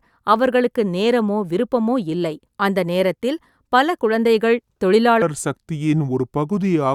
அவர்களுக்கு நேரமோ விருப்பமோ இல்லை, அந்த நேரத்தில், பல குழந்தைகள் தொழிலாளர் சக்தியின் ஒரு பகுதியாக